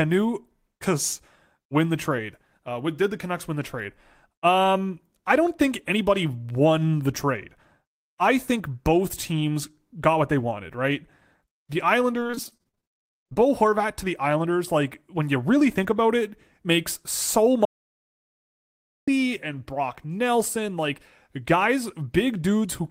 Canoe win the trade? Uh, did the Canucks win the trade? Um, I don't think anybody won the trade. I think both teams got what they wanted. Right? The Islanders Bo Horvat to the Islanders, like when you really think about it, makes so much Lee and Brock Nelson, like guys, big dudes who